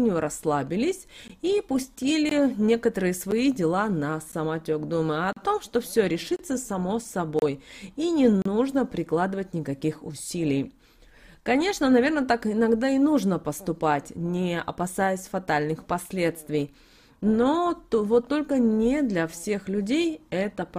расслабились и пустили некоторые свои дела на самотек, думая о том, что все решится само собой и не нужно прикладывать никаких усилий. Конечно, наверное, так иногда и нужно поступать, не опасаясь фатальных последствий. Но то, вот только не для всех людей это